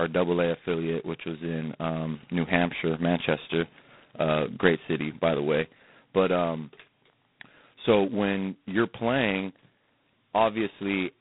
our double A affiliate, which was in um, New Hampshire, Manchester, uh, great city by the way. But um, so when you're playing, obviously